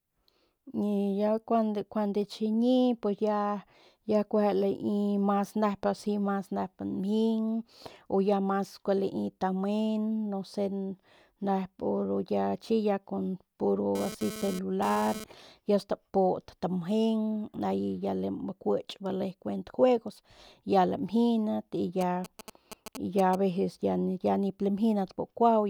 Y ya kjua kjuande chiñi pus ya ya kueje lai mas nep asi mas mas nep nmjing u ya mas skua lami tamen no se ru nep ya chiñi ya ru chi ya puro celular staput tamjeng ya ahi ya acuichi bale kuent juegos ya as ya lamjindat y ya y ya a veces ya nip lamjindat ya bu kuajau